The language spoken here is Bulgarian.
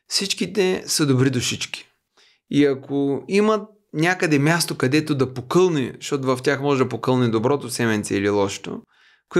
всичките са добри душички. И ако имат някъде място, където да покълне, защото в тях може да покълне доброто семенце или лошото, ако